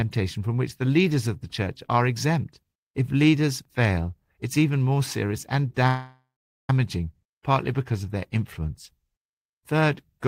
temptation from which the leaders of the church are exempt. If leaders fail, it's even more serious and damaging, partly because of their influence. Third,